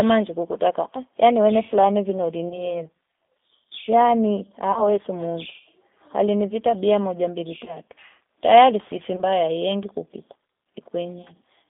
manji kukutaka. Yani wene fulani vinodini hela. Yani hawezo mungu. Hali nivita bia moja mbili tatu. Tayali sifimbaya hii hengi kupita. Kwenye.